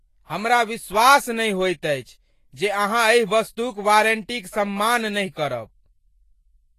हमरा विश्वास नहि होइत अछि जे अहाँ एहि वस्तुक वारंटीक सम्मान नहि करब।